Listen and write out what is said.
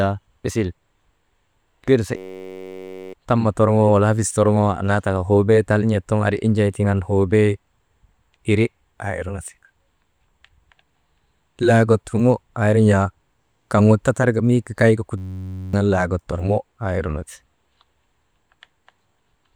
jaa misil gersu tama torŋoo wala hafis torŋoo annaa taka hoobee tal n̰at suŋun ari injay tiŋ an hoobee iri aa irnu ti, laaga turŋo aa irnu jaa kaŋgu tatarka mii gagayka an laaga turŋo aairnu ti,